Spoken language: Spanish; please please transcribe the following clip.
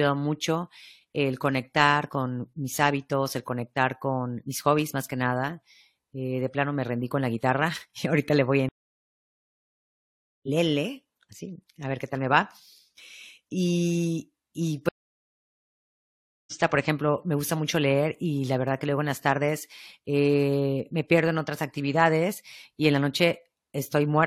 ayuda mucho el conectar con mis hábitos, el conectar con mis hobbies más que nada. Eh, de plano me rendí con la guitarra y ahorita le voy a ukulele, así, a ver qué tal me va. Y, y pues gusta, por ejemplo, me gusta mucho leer y la verdad que luego en las tardes eh, me pierdo en otras actividades y en la noche estoy